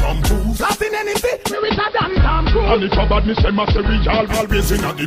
some fools. in anything, like we richer than Tom Cruise. And if a bad me say, my say we always in at the